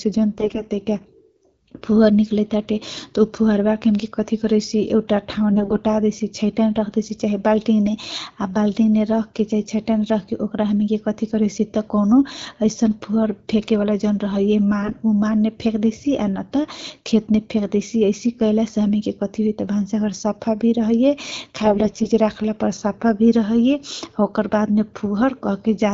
उ फोहर बाँके कति करैसी एगो ठाउँमे गोटा देसी चाहे छोटा मे राख्दैसी चाहे बाल चाहे बाल्टिङ मे राख्दैसी ओकरा हामी के कति करैसी त कौनो ऐसान फोहर फेकेवाला मान रहित ऊ मान मे फेक्दैसी न त खेतमे फेक्दैसी ऐसन के कति होइए भान्सा घर सफा भी र इए खाइवाला चिज राख्ला पर साफाभी रहहिए ओकर बाद मे फोहर